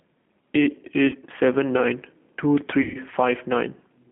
eight eight seven nine two three five nine